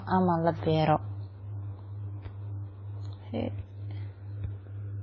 ama labero.